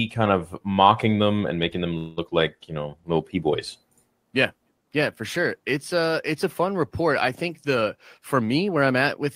kind of mocking them and making them look like you know little p boys. Yeah, yeah, for sure. It's a it's a fun report. I think the for me where I'm at with